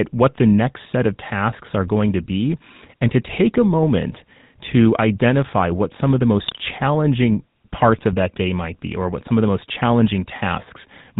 at what the next set of tasks are going to be and to take a moment to identify what some of the most challenging parts of that day might be or what some of the most challenging tasks